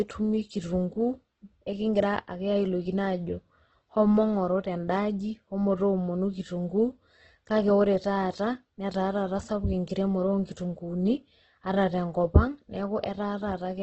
petumi kitunkuu, enkigira ake ailokino ajo homo ng'oru tendaaji, homo toomonu kitunkuu, kake ore taata, netaa taata sapuk enkiremore onkitunkuuni, ata tenkop ang, neeku etaa taata